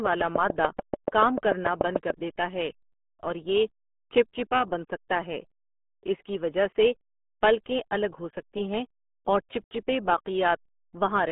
والا مادہ کام کرنا بند کردیتا ہے اور یہ چپچپا بن سکتا ہے، اس کی وجہ سے پلکیں الگ ہو سکتی ہیں، اور چچپے باقیات وہاں